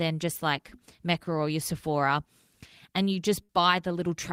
then just like Mecca or your Sephora and you just buy the little